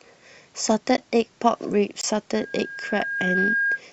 Salted Egg Pork Ribs Salted Egg Crab and